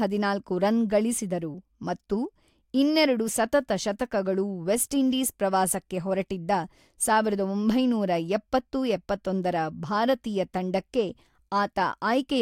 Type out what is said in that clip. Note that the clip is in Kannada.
ಹದಿನಾಲ್ಕು ರನ್ ಗಳಿಸಿದರು ಮತ್ತು ಇನ್ನೆರಡು ಸತತ ಶತಕಗಳು ವೆಸ್ಟ್ ಇಂಡೀಸ್ ಪ್ರವಾಸಕ್ಕೆ ಹೊರಟಿದ್ದ ಸಾವಿರದ ಒಂಬೈನೂರ ಎಪ್ಪತ್ತು -ಎಪ್ಪತ್ತೊಂದರ ಭಾರತೀಯ ತಂಡಕ್ಕೆ ಆತ